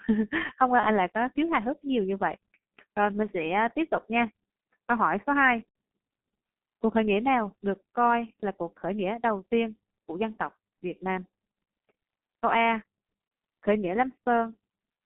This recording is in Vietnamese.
không ngờ anh lại có khiếu hài hước nhiều như vậy. Rồi mình sẽ à, tiếp tục nha. Câu hỏi số hai Cuộc khởi nghĩa nào được coi là cuộc khởi nghĩa đầu tiên của dân tộc Việt Nam? Câu A. Khởi nghĩa Lam Sơn.